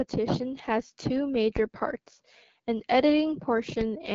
competition has two major parts: an editing portion and